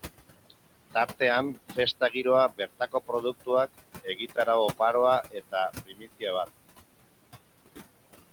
Tartean, festa giroa, bertako produktuak, egitarau oparoa eta primizia bat.